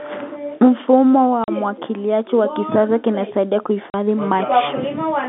Mfumo wa umwagiliaji wa kisasa unasaidia kuhifadhi maji.